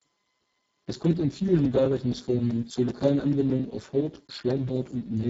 Es kommt in vielen Darreichungsformen zur lokalen Anwendung auf Haut, Schleimhaut und